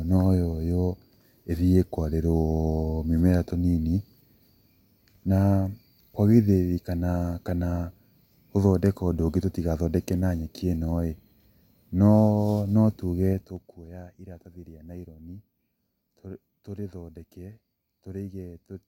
no yoywo ĩthiĩ kwarĩrwo mĩmera mĩnini, na ho githĩ, kana kana gũthondeka ũndũ ũngĩ tũtigathondeke na nyeki ĩno ĩĩ no tuge tũkwoya iratathi rĩa naironi tũrĩthondeke